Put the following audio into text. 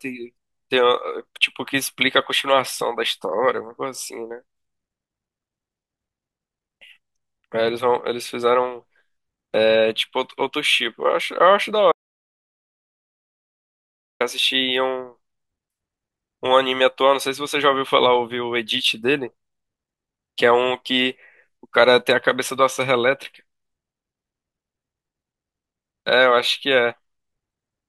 Tem, tem, uh, tipo, que explica a continuação da história, uma coisa assim, né? Aí eles vão, eles fizeram, é, tipo, outro, outro tipo. Eu acho, eu acho da hora já assisti um, um anime atual, não sei se você já ouviu falar, ouviu o edit dele, que é um que o cara tem a cabeça de uma serra elétrica. É, eu acho que é.